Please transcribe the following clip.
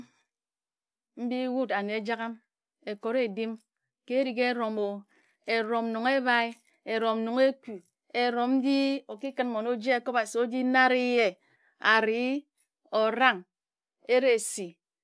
mbi wud anne Ejagham ekore edim ke erig erom ō erom nong ebae erom nong eku erom nji okikun mmon owae oji ikor obasi oji nari ye ari orang eresi